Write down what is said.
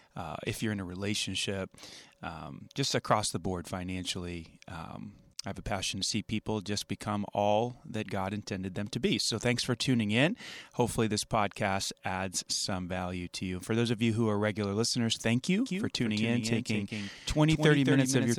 uh, if you're in a relationship, um, just across the board financially. Um, I have a passion to see people just become all that God intended them to be. So thanks for tuning in. Hopefully, this podcast adds some value to you. For those of you who are regular listeners, thank you for tuning in, taking 20, 30 minutes of your